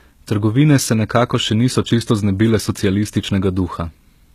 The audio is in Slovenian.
Trgovine se nekako še niso čisto znebile socialističnega duha.